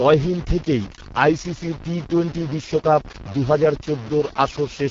জয়হীন থেকেই ICC T twenty বিশ্বকাপ দু'হাজার চোদ্দোর আসর শেষ